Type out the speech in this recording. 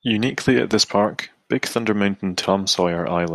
Uniquely at this park, Big Thunder Mountain Tom Sawyer Island.